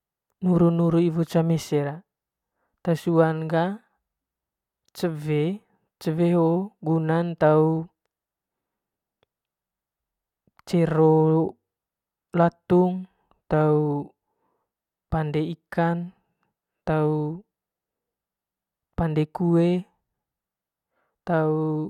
nuru se mese ra te suang ga cewe cewe hoo gunan tau cero latung tau pande ikan tau pande kue tau